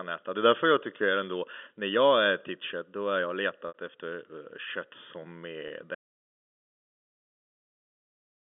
äta. Det är därför jag tycker ändå, när jag har ätit kött, då har jag letat efter kött som är där